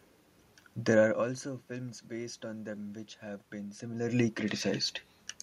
There are also films based on them which have been similarly criticized.